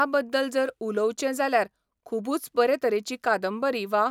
बद्दल जर उलोवचें जाल्यार खुबूच बरे तरेची कादंबरी वा